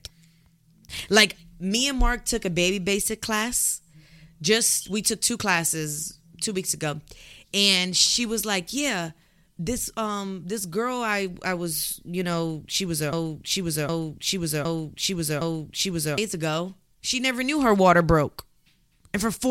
Like me and Mark took a baby basic class. Just we took two classes 2 weeks ago. And she was like, "Yeah, this um this girl I I was, you know, she was a days ago." She never knew her water broke. And for four